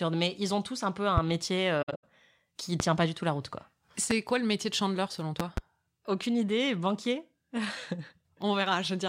Mais ils ont tous un peu un métier euh, qui tient pas du tout la route, quoi. C'est quoi le métier de Chandler selon toi Aucune idée. Banquier. On verra. Je dis